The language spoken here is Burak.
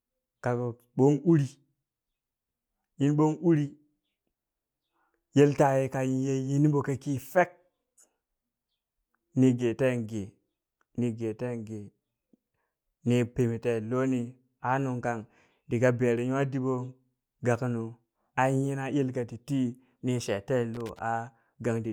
kaɓo ɓon uri in ɓon uri yel taye ka ye nyinɓo kakii fek nii gee teen gee ni, ni gee teen gee, ni peme teen looni a nungkang riga beere nywaadiɓon gaknu ai nyina yel kati tii nii shee ten loo a gandidi